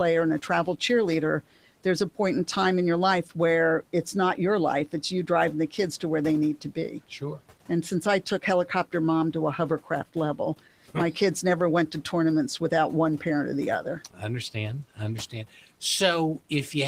player and a travel cheerleader, there's a point in time in your life where it's not your life; it's you driving the kids to where they need to be. Sure. And since I took helicopter mom to a hovercraft level, my kids never went to tournaments without one parent or the other. I understand. I understand. So if you